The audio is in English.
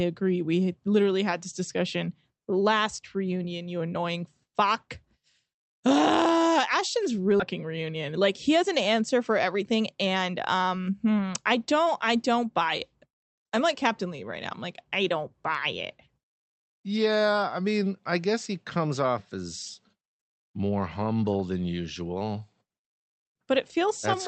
agree. We literally had this discussion last reunion, you annoying fuck. Uh, Ashton's really fucking reunion. Like he has an answer for everything, and um, hmm, I don't, I don't buy it. I'm like Captain Lee right now. I'm like, I don't buy it. Yeah, I mean, I guess he comes off as more humble than usual, but it feels